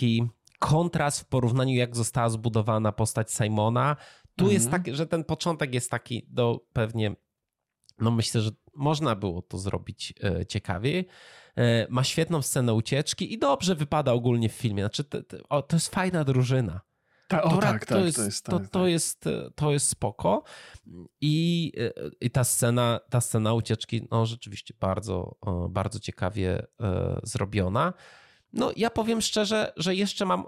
kontrast w porównaniu, jak została zbudowana postać Simona tu mhm. jest tak, że ten początek jest taki do pewnie, no myślę, że można było to zrobić e, ciekawiej. E, ma świetną scenę ucieczki i dobrze wypada ogólnie w filmie. Znaczy, to, to, to jest fajna drużyna. Ta, o, tak, tak, to, tak, to, tak, jest, to, jest, to, to, jest, to jest spoko. I, e, i ta, scena, ta scena ucieczki, no rzeczywiście bardzo, bardzo ciekawie zrobiona. No ja powiem szczerze, że jeszcze mam